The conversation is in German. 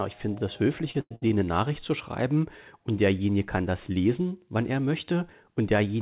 aber ich finde das höflicher, denen eine Nachricht zu schreiben und derjenige kann das lesen, wann er möchte und derjenige